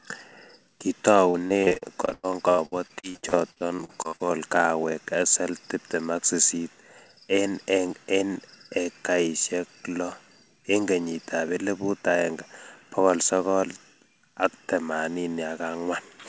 kitoune korok kabotichoto kokol kahawek SL28 eng ekaisiek lo eng kenyitab 1984